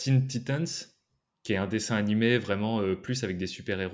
Teen Titans, qui est un dessin animé vraiment plus avec des super-héros